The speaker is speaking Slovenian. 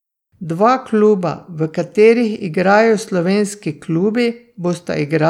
Dva kluba, v katerih igrajo slovenski klubi, bosta igrala